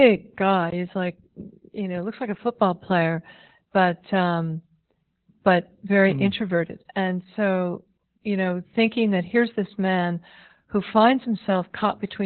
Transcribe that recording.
big guy. He's like, you know, looks like a football player, but um, but very mm-hmm. introverted. And so, you know, thinking that here's this man who finds himself caught between